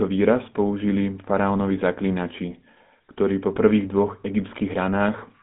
výraz použili faraónovi zaklinači, ktorí po prvých dvoch egyptských ranách